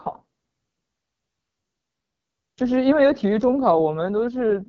考，就是因为有体育中考，我们都是